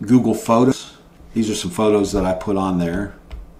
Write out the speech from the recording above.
Google Photos. These are some photos that I put on there